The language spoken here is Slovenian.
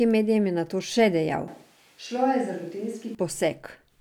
medijem je nato še dejal: "Šlo je za rutinski poseg.